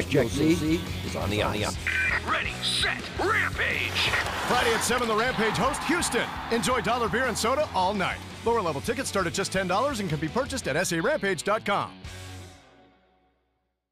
check you'll see is on the ice. Ready, set, Rampage! Friday at 7, the Rampage host Houston. Enjoy dollar beer and soda all night. Lower level tickets start at just $10 and can be purchased at sarampage.com.